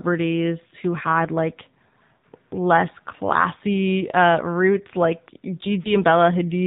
celebrities who had like less classy uh, roots, like Gigi and Bella